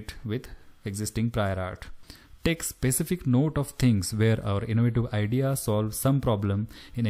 it with existing prior art. Take specific note of things where our innovative idea solves some problem in